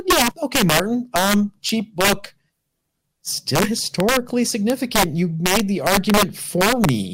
yeah, okay, Martin. Um, cheap book, still historically significant. You made the argument for me.